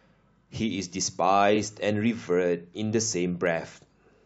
he is despised and revered in the same breath